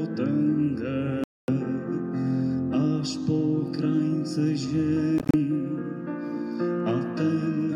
potęgę aż po krańce ziemi, a ten